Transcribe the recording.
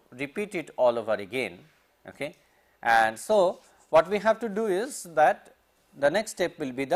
repeat it all over again. Okay. And so, what we have to do is that the next step will be the